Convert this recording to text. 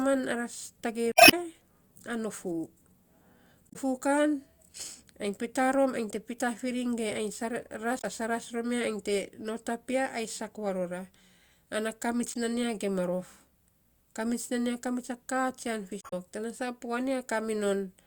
naman ara tagei ya, a novu. Novu kan ainy pita rom ainy te pita firiny ge saras rom ya ainy te notap ya, ai sak va rora. na kamits kiama rof. Kamits nan ya kamits a katsian fisok. tana sa puan ya kaminom